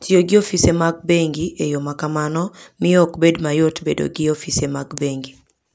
Tiyo gi ofise mag bengi e yo ma kamano, miyo ok bed mayot bedo gi ofise mag bengi.